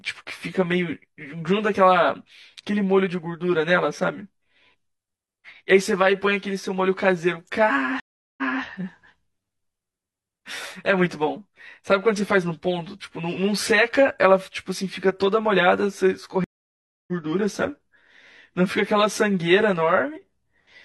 tipo, que fica meio. Junta aquela, aquele molho de gordura nela, sabe? E aí você vai e põe aquele seu molho caseiro. Cara. É muito bom. Sabe quando você faz no ponto? Tipo, não, não seca, ela, tipo assim, fica toda molhada, você escorrendo gordura, sabe? Não fica aquela sangueira enorme.